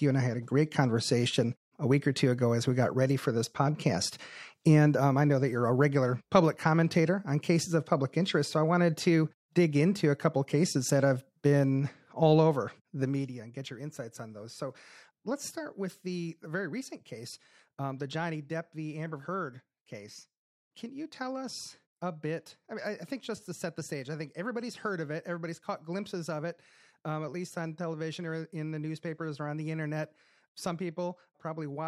You and I had a great conversation a week or two ago as we got ready for this podcast. And um, I know that you're a regular public commentator on cases of public interest. So I wanted to dig into a couple cases that have been all over the media and get your insights on those. So let's start with the very recent case, um, the Johnny Depp v. Amber Heard case. Can you tell us a bit? I, mean, I think just to set the stage, I think everybody's heard of it, everybody's caught glimpses of it, um, at least on television or in the newspapers or on the internet. Some people probably watched